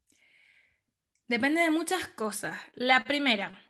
Depende de muchas cosas. La primera,